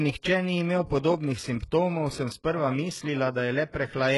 nihče ni imel podobnih simptomov, sem sprva mislila, da je le prehlajen.